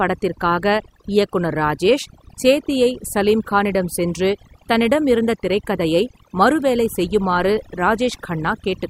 படத்திற்காக, இயக்குநர் ராஜேஷ் சேத்தியை சலீம் கானிடம் சென்று தன்னிடம் இருந்த திரைக்கதையை மறு வேலை செய்யுமாறு ராஜேஷ் கண்ணா